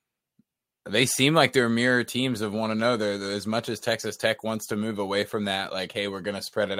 they seem like they're mirror teams of one another. As much as Texas Tech wants to move away from that, like, hey, we're going to spread it